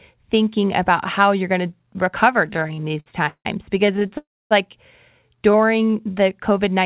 thinking about how you're going to recover during these times because it's like during the COVID